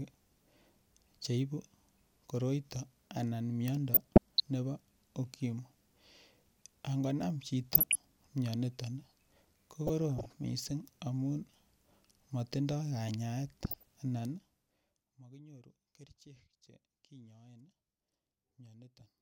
Che ibu koroito anan miando nebo ukimwi angonam chito mianito ko korom mising amun motindo kanyaet anan kerichek Che kinyaen mianito